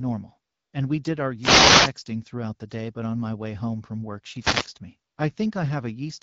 normal, and we did our usual texting throughout the day. But on my way home from work, she texted me, I think I have a yeast